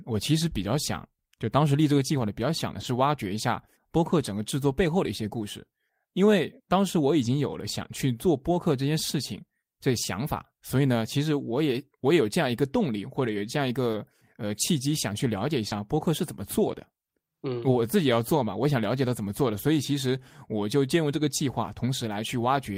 我其实比较想，就当时立这个计划的比较想的是挖掘一下播客整个制作背后的一些故事，因为当时我已经有了想去做播客这件事情这想法，所以呢，其实我也我有这样一个动力或者有这样一个呃契机想去了解一下播客是怎么做的。嗯，我自己要做嘛，我想了解到怎么做的，所以其实我就借用这个计划，同时来去挖掘